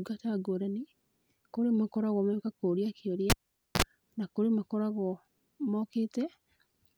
motungata ngũrani, kũrĩ makoragwo magĩũka kũrĩa kĩũria, na kũrĩ makoragwo mokĩte